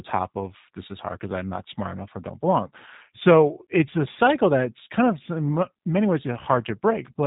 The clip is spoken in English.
top of this is hard because I'm not smart enough or don't belong. So it's a cycle that's kind of in many ways uh, hard to break. But